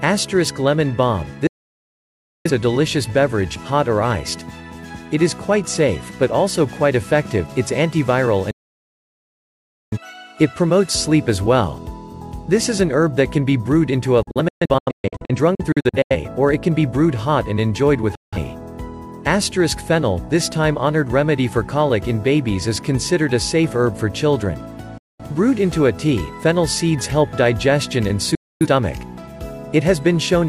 Asterisk lemon balm, this a delicious beverage, hot or iced. It is quite safe, but also quite effective, it's antiviral and It promotes sleep as well. This is an herb that can be brewed into a lemon pomade and drunk through the day, or it can be brewed hot and enjoyed with honey. Asterisk fennel, this time honored remedy for colic in babies is considered a safe herb for children. Brewed into a tea, fennel seeds help digestion and soothe stomach. It has been shown